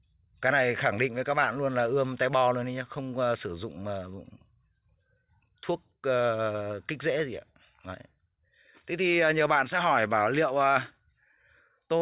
cái này khẳng định với các bạn luôn là ươm tay bo luôn đi nhá không uh, sử dụng uh, thuốc uh, kích rễ gì ạ đấy. thế thì uh, nhiều bạn sẽ hỏi bảo liệu uh,